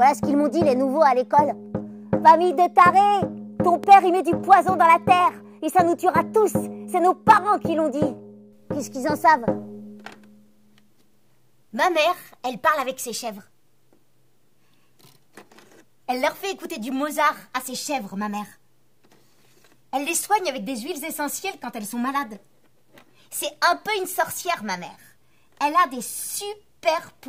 Voilà ce qu'ils m'ont dit les nouveaux à l'école. Famille de tarés, ton père y met du poison dans la terre et ça nous tuera tous. C'est nos parents qui l'ont dit. Qu'est-ce qu'ils en savent Ma mère, elle parle avec ses chèvres. Elle leur fait écouter du Mozart à ses chèvres, ma mère. Elle les soigne avec des huiles essentielles quand elles sont malades. C'est un peu une sorcière, ma mère. Elle a des super